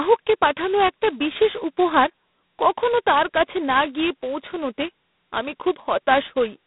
গ্রাহককে পাঠানো একটা বিশেষ উপহার কখনো তার কাছে না গিয়ে পৌঁছনোতে আমি খুব হতাশ হই।